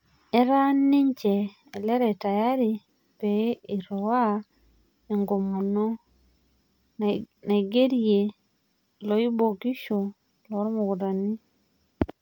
etaa ninje Elerai tayari peyie iruwaa enkomono naigerie oloibokisho loormukutani